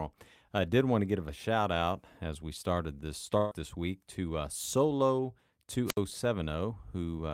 I did want to give a shout out as we started this start this week to uh, Solo 2070 who